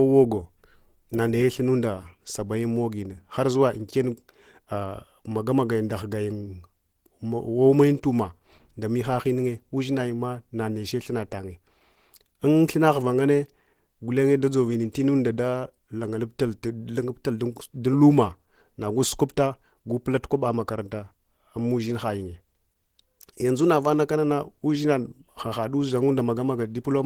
woga neche thunnunɗa sabayin moginne harzuwa inkenne magamagayin nɗahugayin wawumayin tuma nɗamihahayun, ushinayenma neche thunna tanye unthumna uvah nganne gulenye ɗaɗzovuyin tinunɗa ɗa lungubtatal ɗun luma nagu sukupta nagu pulat kwaba makaranta unmushinha hayinghe yanzuvananakana ushinhaɗ kana ahaɗ ɗaɗunɗa magamagatu diploma.